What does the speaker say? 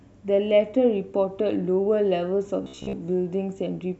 the latter reported lower levels of shipbuilding and